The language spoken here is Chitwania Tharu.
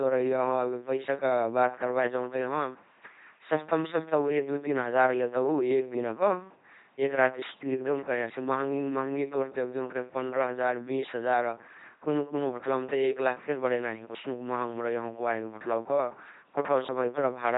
तोर एहव पैसाक बात कर्बाही जौत एहवा सस्तमा सस्ता उहे दुइ तीन हजार लेतउ एक दिनक । एक राती सुतलिक देउन्कही । हसे महङी महङी तोर त एबे देउकही पनर हजार बिस हजार । कुन्हु कुन्हु होट्लावमता एक लाख फेरी बणइ नाही । ओस्नुक महङ बणौ यहाँवका वाही होट्लावका कोठवा सबह इतुरा भाणा